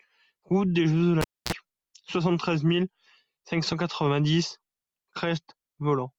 Route des Jeux Olympiques, soixante-treize mille cinq cent quatre-vingt-dix Crest-Voland